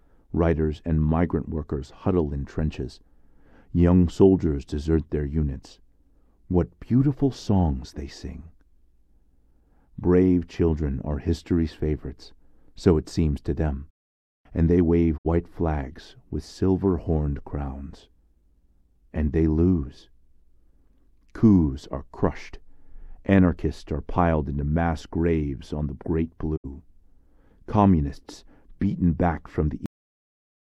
writers, and migrant workers huddle in trenches. Young soldiers desert their units. What beautiful songs they sing! Brave children are history's favorites, so it seems to them, and they wave white flags with silver horned crowns and they lose. Coups are crushed. Anarchists are piled into mass graves on the Great Blue. Communists, beaten back from the